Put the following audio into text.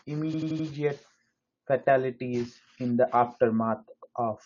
immediate fatalities in the aftermath of